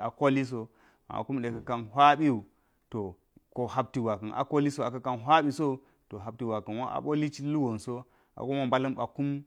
a koli so. Akumɗe ka ka̱n hwabi wu to ko hapti gwaka a koliso aka̱ kan hwabi so to hapti gwa lea̱ wo aɓo li ka̱lu gonso akume mbala̱n ba kam